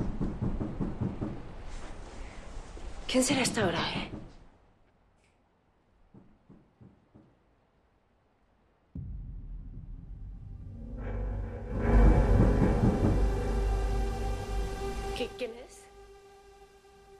¿Quién será esta hora, ¿Quién es?